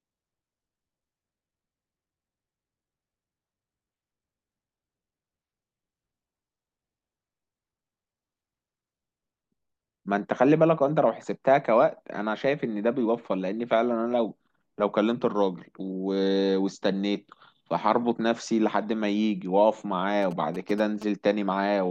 ما انت خلي بالك انت لو حسبتها كوقت انا شايف ان ده بيوفر لان فعلا انا لو لو كلمت الراجل و... واستنيت فهربط نفسي لحد ما يجي واقف معاه وبعد كده انزل تاني معاه